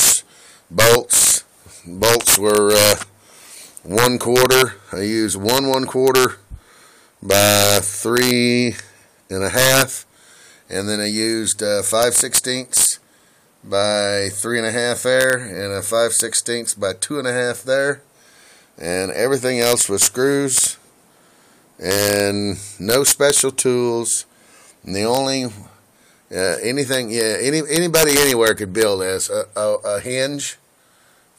bolts. Bolts were uh, one quarter. I used one one quarter by three and a half and then I used uh, 5 sixteenths by 3.5 there and a 5 sixteenths by 2.5 there. And everything else was screws and no special tools. And the only uh, anything, yeah, any anybody anywhere could build this a, a, a hinge